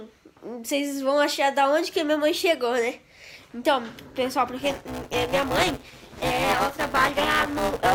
vocês vão achar da onde que minha mãe chegou, né? Então, pessoal, porque é, minha mãe, é, ela trabalha no, ela